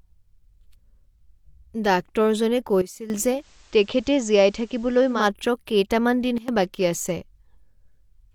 ডাক্তৰজনে কৈছিল যে তেখেতে জীয়াই থাকিবলৈ মাত্ৰ কেইটামান দিনহে বাকী আছে।